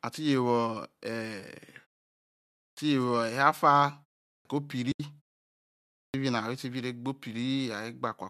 ateje wo e ate je wo ehafa like opin etevie na ahwo atevie nare gbe opin a re gbe